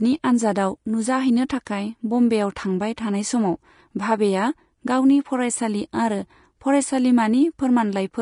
आनजादाव नुजाहैनो थाखाय बम्बेयाव थांबाय थानाय समाव, भाबेआ गावनि फरायसालि आरो फरायसालिमानि फोरमानलाइफोरखौ